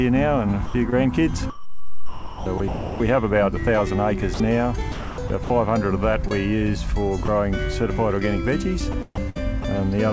here now and a few grandkids. And uh, we, we have about a thousand acres now. About 500 of that we use for growing certified organic veggies and the other